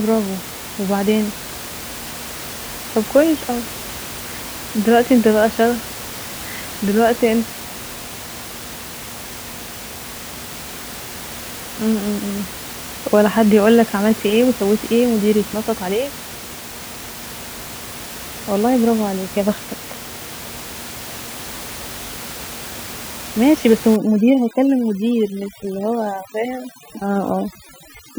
برافو وبعدين طب كويس قوي دلوقتي انت بقى شغل دلوقتي انت م -م -م. ولا حد يقول لك عملت ايه وسويت ايه مدير يتنطط عليك والله برافو عليك يا بختك ماشي بس م- مدير هيكلم مدير مش اللي هو فاهم اه اه